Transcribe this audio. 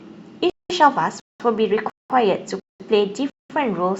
each of us will be required to play different roles